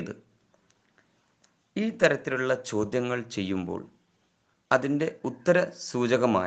ഏത് ഈ തരത്തിലുള്ള ചോദ്യങ്ങൾ ചെയ്യുമ്പോൾ അതിൻ്റെ ഉത്തര സൂചകമായി